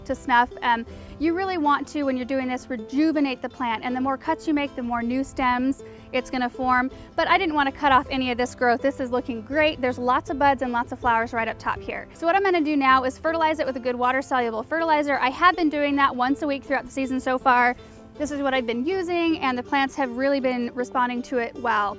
to snuff. Um, you really want to, when you're doing this, rejuvenate the plant. And the more cuts you make, the more new stems it's gonna form. But I didn't wanna cut off any of this growth. This is looking great. There's lots of buds and lots of flowers right up top here. So what I'm gonna do now is fertilize it with a good water-soluble fertilizer. I have been doing that once a week throughout the season so far. This is what I've been using and the plants have really been responding to it well.